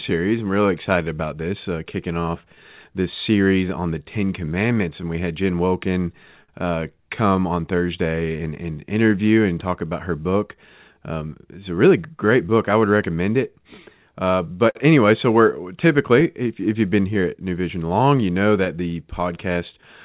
series. I'm really excited about this, uh, kicking off this series on the Ten Commandments. And we had Jen Wilkin uh, come on Thursday and, and, interview and talk about her book. Um, it's a really great book. I would recommend it. Uh, but anyway, so we're typically, if, if you've been here at New Vision long, you know that the podcasts